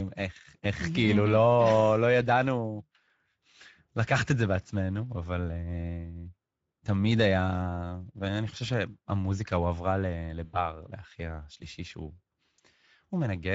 איך, איך כאילו, לא, לא ידענו לקחת את זה בעצמנו, אבל אה, תמיד היה, ואני חושב שהמוזיקה הועברה לבר, לאחי השלישי שהוא הוא מנגן,